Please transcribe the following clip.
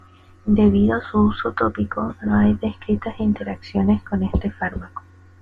Debido a su uso tópico no hay descritas interacciones con este fármaco.